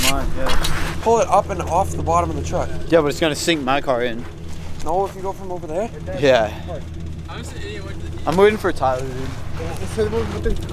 mine. Yeah. Pull it up and off the bottom of the truck. Yeah, but it's gonna sink my car in. No, if you go from over there. Yeah. I'm waiting for Tyler, dude.